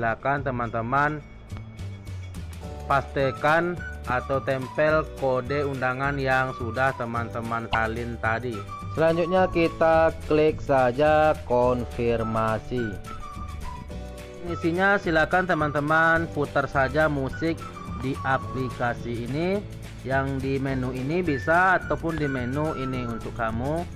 silakan teman-teman pastikan atau tempel kode undangan yang sudah teman-teman salin tadi selanjutnya kita klik saja konfirmasi isinya silakan teman-teman putar saja musik di aplikasi ini yang di menu ini bisa ataupun di menu ini untuk kamu